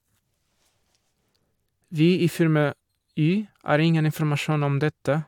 Vi i firma Y har ingen informasjon om dette.